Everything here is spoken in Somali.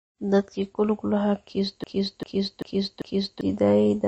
Dadkii ku lug lahaa kiis sii daayay